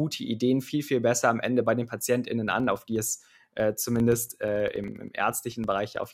gute Ideen viel, viel besser am Ende bei den PatientInnen an, auf die es äh, zumindest äh, im, im ärztlichen Bereich auf